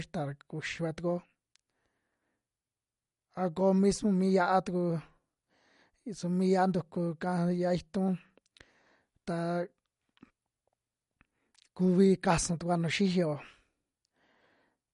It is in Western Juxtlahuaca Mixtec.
xita ra kuxiva tuku'o, a ko mismo mi yia'a tuku su mi yi'a ntuku'ka yia'a itu, ta kuvi kasu tukua nuju xiyo,